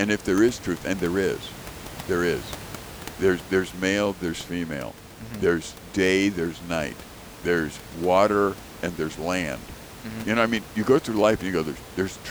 and if there is truth, and there is, there is, there's there's male, there's female, mm-hmm. there's day, there's night, there's water, and there's land. Mm-hmm. You know, I mean, you go through life and you go, there's there's